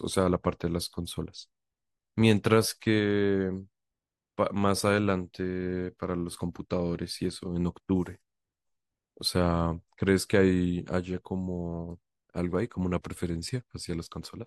o sea, la parte de las consolas. Mientras que pa- más adelante para los computadores y eso, en octubre. O sea, ¿crees que hay, haya como algo ahí, como una preferencia hacia las consolas?